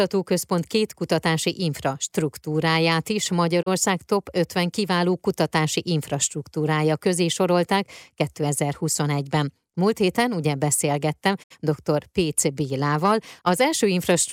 Kutatóközpont két kutatási infrastruktúráját is Magyarország top 50 kiváló kutatási infrastruktúrája közé sorolták 2021-ben. Múlt héten ugye beszélgettem dr. P.C. Bélával. Az első